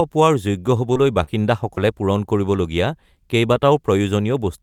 পোৱাৰ যোগ্য হ’বলৈ বাসিন্দাসকলে পূৰণ কৰিবলগীয়া কেইবাটাও প্ৰয়োজনীয়